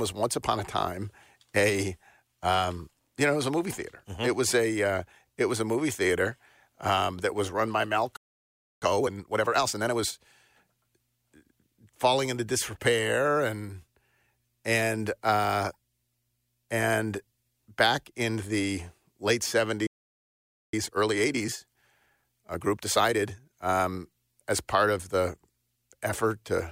was once upon a time a, um, you know, it was a movie theater. Mm-hmm. It was a, uh, it was a movie theater um, that was run by Malco and whatever else. And then it was falling into disrepair and, and, uh, and back in the late 70s, early 80s, a group decided um, as part of the effort to